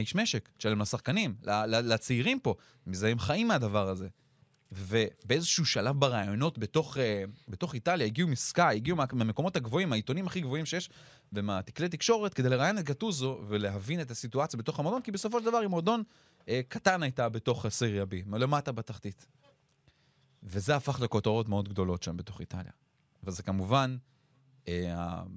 לאיש משק, תשלם לשחקנים, לצעירים פה. מזה הם חיים מהדבר הזה. ובאיזשהו שלב ברעיונות בתוך, אה, בתוך איטליה, הגיעו מסקאי, הגיעו מהמקומות הגבוהים, העיתונים הכי גבוהים שיש, ומהתקלי תקשורת, כדי לראיין את גטוזו ולהבין את הסיטואציה בתוך המועדון, כי בסופו של דבר, עם מועדון אה, קטן הייתה בתוך סיריה B, למטה בתחתית. וזה הפך לכותרות מאוד גדולות שם בתוך איטליה. וזה כמובן, אה, הבעלים